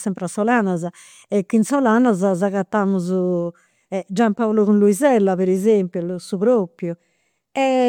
sempri a Solanas. E chi in Solanas s'agatamus, Giampaulu cun Luisella per esempiu, su propriu. E